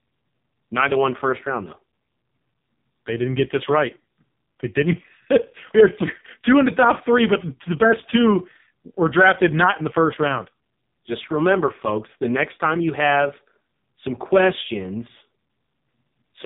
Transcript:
Neither one first round though. They didn't get this right. They didn't. we had th- two in the top three, but the, the best two were drafted not in the first round. Just remember, folks, the next time you have some questions